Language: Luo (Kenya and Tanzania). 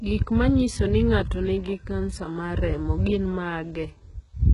Gik manyiso ni ng'ato nigi kansa mar remo gin mage?